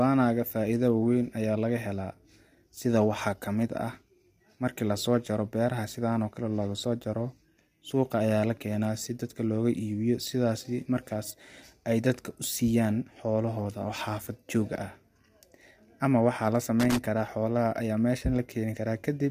savannah ga faida weyn ayaa laga hela sida waxaa kamid ah markii lasoo jaro beraha sidaan oo kale logasoo jaro suqa ayaa lakena si dadka looga iibiyo sidaas markaas ay dadka u siiyan xoolahooda oo xafad joog ah, ama waxaa lasameeni karaa xoolaha ayaa meshan lakeeni karaa kadib